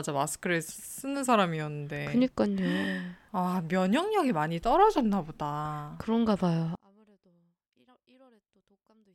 마스크를 쓰는 사람이었는데. 그니까요. 아, 면역력이 많이 떨어졌나 보다. 그런가 봐요. 아무래도 1월, 1월에 또 독감도